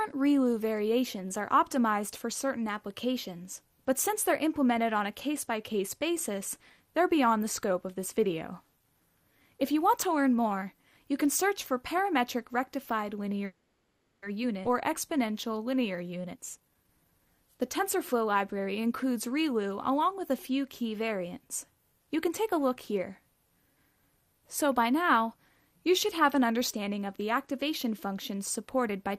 ReLU variations are optimized for certain applications, but since they're implemented on a case by case basis, they're beyond the scope of this video. If you want to learn more, you can search for parametric rectified linear units or exponential linear units. The TensorFlow library includes ReLU along with a few key variants. You can take a look here. So by now, you should have an understanding of the activation functions supported by